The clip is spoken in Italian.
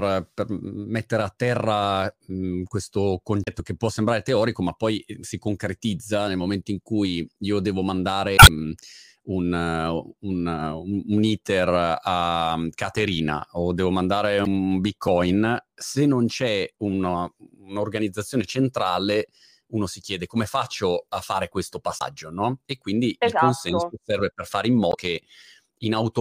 per, per mettere a terra mh, mm, questo concetto che può sembrare teorico, ma poi eh, si concretizza nel momento in cui io devo mandare ehm, un, un, un iter a Caterina o devo mandare un bitcoin, se non c'è una, un'organizzazione centrale uno si chiede come faccio a fare questo passaggio, no? E quindi esatto. il consenso serve per fare in modo che in